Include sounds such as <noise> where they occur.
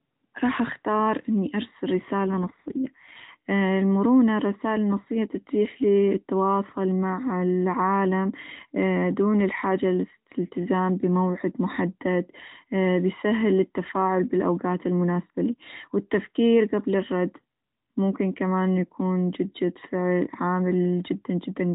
راح أختار إني أرسل رسالة نصية، <hesitation> المرونة، الرسائل النصية تتيح لي أتواصل مع العالم <hesitation> دون الحاجة -للس- للإلتزام بموعد محدد، <hesitation> بيسهل لي التفاعل بالأوقات المناسبة لي، والتفكير قبل الرد، ممكن كمان إنه يكون جد جد فيه -ع- عامل جدًا جدًا